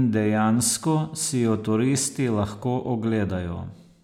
dejansko si jo turisti lahko ogledajo.